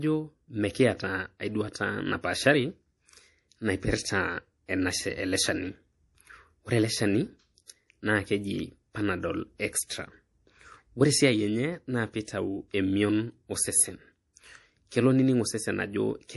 najo mikiata ai duata napaashari naipirta ena ele shani. Ore ele shani naa keji panadol extra [cs. Ore esiai enye naa pitayu emiion to sesen, kelo nining osesen ajo